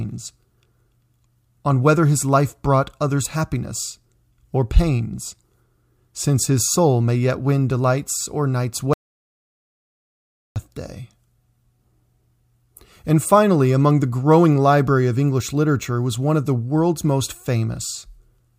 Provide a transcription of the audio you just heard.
remains? On whether his life brought others happiness or pains since his soul may yet win delight's or night's death day. And finally, among the growing library of English literature was one of the world's most famous,